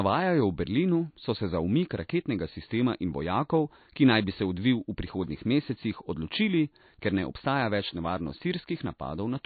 navajajo v Berlinu, so se za umik raketnega sistema in vojakov, ki naj bi se odvil v prihodnjih mesecih, odločili, ker ne obstaja več nevarnost sirskih napadov na